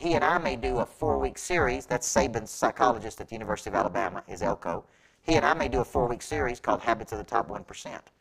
he and I may do a four-week series. That's Saban's psychologist at the University of Alabama is Elko. He and I may do a four-week series called Habits of the Top 1%